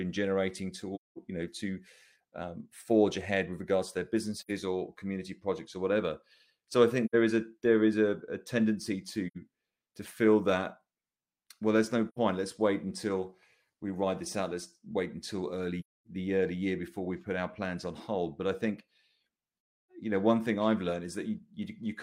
been generating to all, you know, to um, forge ahead with regards to their businesses or community projects or whatever. So I think there is a there is a, a tendency to to feel that well, there's no point. Let's wait until we ride this out. Let's wait until early the early year before we put our plans on hold. But I think, you know, one thing I've learned is that you you, you